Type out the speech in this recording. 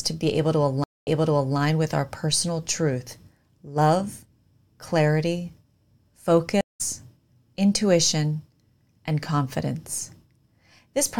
to be able to align with our personal truth, love, clarity, focus, intuition, and confidence. This